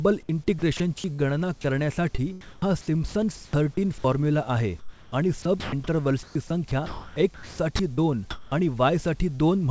double इंटिग्रेशनची गणना करण्यासाठी हा सिम्पसन्स थर्टीन फॉर्म्युला आहे आणि सबइंटर्व्हल्सची संख्या एक्स साठी दोन आणि वाय साठी दोन